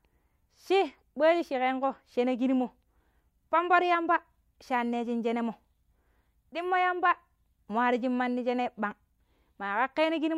shi ɓaji shi kenko sheeni kirmo pambo ti yamba shi wanneshin shene mo, ɗimo yamba mu warji manni sheene ɓan. Ma kakkeno kijimo